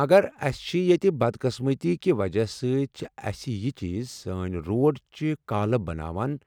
مَگر اَسہِ چھِ ییٚتہِ بدقٕسمَتی کہِ وجہہ سۭتۍ چھِ اَسہِ یہِ چیٖز سٲنۍ روڑ چھِ کالہٕ بَناوان